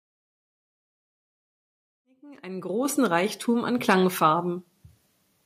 vokaler und instrumentaler Techniken einen großen Reichtum an Klangfarben.